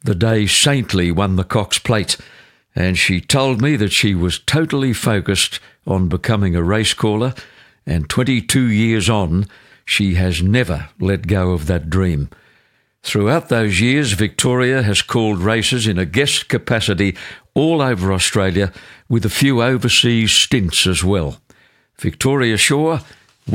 the day Saintly won the Cox Plate, and she told me that she was totally focused on becoming a race caller. and 22 years on, she has never let go of that dream. Throughout those years, Victoria has called races in a guest capacity all over Australia, with a few overseas stints as well. Victoria Shaw,